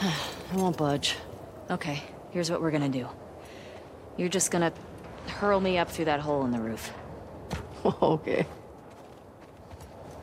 won't budge. Okay, here's what we're gonna do. You're just gonna hurl me up through that hole in the roof. okay.